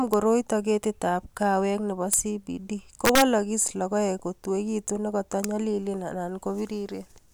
koroito ketitab kaawek nebo CBD,kowolokis lokoek kotuekitun nekoto nyolilen anan ko biriren